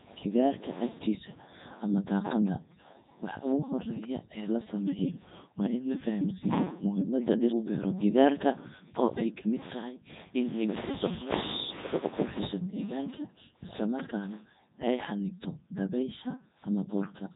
gidaarka agtiisa ama daaqadda, waxa ugu horreeya ee la sameeyo waa in la fahamsiiyo muhiimadda dhirta lagu beero gidaarka oo ay ka mid tahay in ay bixiso hoos, qurxiso deegaanka, isla markaana ay xannibto dabaysha ama boodhka.